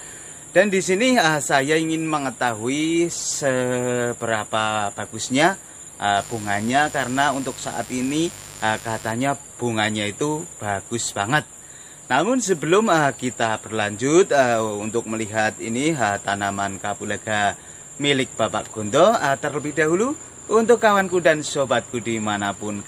Dan di sini saya ingin mengetahui seberapa bagusnya bunganya karena untuk saat ini Eh, katanya bunganya itu bagus banget namun sebelum eh, kita berlanjut eh, untuk melihat ini tanaman kapulaga milik Bapak Gondo terlebih dahulu untuk kawanku dan sobatku dimanapun